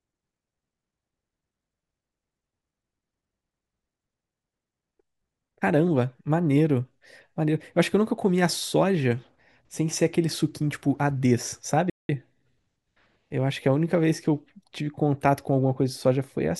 Caramba, maneiro, maneiro. Eu acho que eu nunca comi a soja sem ser aquele suquinho, tipo, Ades, sabe? Eu acho que a única vez que eu tive contato com alguma coisa de soja foi